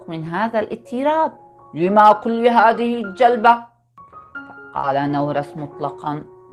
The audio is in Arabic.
من هذا الاضطراب لما كل هذه الجلبة قال نورس مطلقا